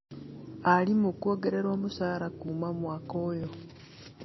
Arimũ kwongererwo mũcara kuma mwaka ũyũ